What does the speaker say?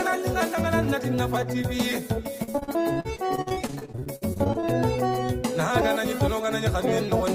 akalalinga sangala nati nafa tv agana ni tolonga na nyaka nwen no